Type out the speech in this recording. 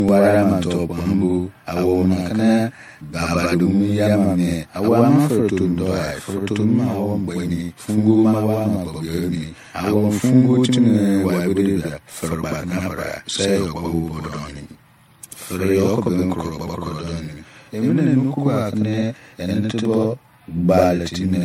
wari ama dou mia mo bo aneomene akene abodiimoe meyi ama mie aui ama fre toluemu do hai fre tohemu awakpo emi fun tra wemie awoama kpe beyo emi awo mene fungo timi ne wai bo debia fre kpo akena pre gha biseyo kpo owo bodomimi gre yo ke bemi kuro kpo kuo die nimi emene enetuso gbein timi